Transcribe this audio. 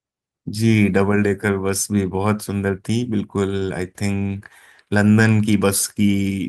जी double decker bus भी बहुत सुंदर थी बिल्कुल आई थिंक लंदन की बस की